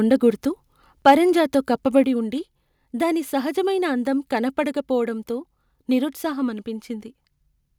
కొండగుర్తు పరంజాతో కప్పబడి ఉండి, దాని సహజమైన అందం కనపడకపోవడంతో నిరుత్సాహమనిపించింది.